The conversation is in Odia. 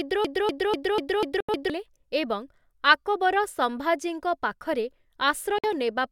ହେଲେ ଏବଂ ଆକବର ସମ୍ଭାଜୀଙ୍କ ପାଖରେ ଆଶ୍ରୟ ନେବା